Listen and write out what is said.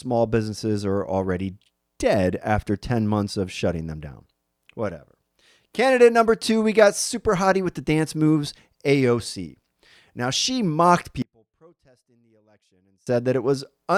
small businesses are already dead after 10 months of shutting them down. Whatever. Candidate number two, we got super hottie with the dance moves, AOC. Now, she mocked people protesting the election and said that it was